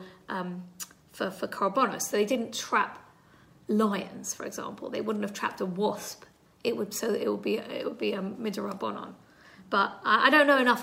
um, for for korbonos. So they didn't trap lions, for example. They wouldn't have trapped a wasp. It would so it would be it would be a um, midrabanon. But I, I, don't know enough